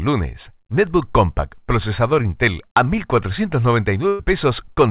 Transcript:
lunes, Netbook Compact, procesador Intel a 1.499 pesos con